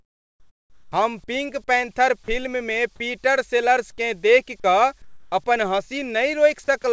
हम Pink Panther फिल्ममे Peter सेलर्सकेँ देखि कऽ अपन हँसी नहि रोकि सकलहुँ।